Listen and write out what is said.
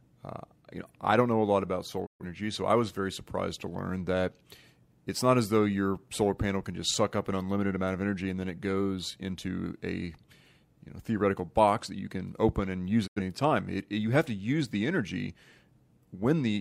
Uh, you know, I don't know a lot about solar energy, so I was very surprised to learn that it's not as though your solar panel can just suck up an unlimited amount of energy and then it goes into a you know, theoretical box that you can open and use any time. It, it, you have to use the energy when the